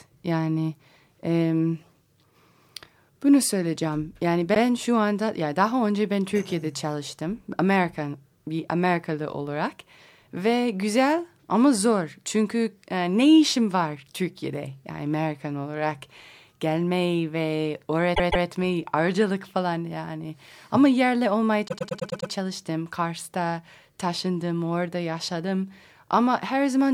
Yani e, bunu söyleyeceğim. Yani ben şu anda, ya daha önce ben Türkiye'de çalıştım, American bir Amerikalı olarak ve güzel ama zor. Çünkü e, ne işim var Türkiye'de yani American olarak gelmeyi ve öğretmeyi ayrıcalık falan yani. Ama yerli olmaya çalıştım. Kars'ta taşındım, orada yaşadım. Ama her zaman